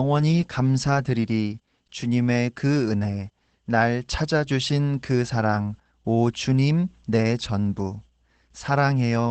영원히 감사드리리 주님의 그 은혜, 날 찾아주신 그 사랑, 오 주님 내 전부. 사랑해요,